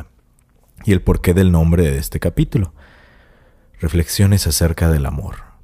y el porqué del nombre de este capítulo. Reflexiones acerca del amor.